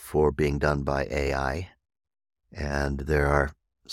for being done by AI. And there are